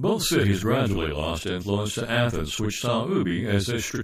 Both cities gradually lost influence to Athens, which saw Euboea as a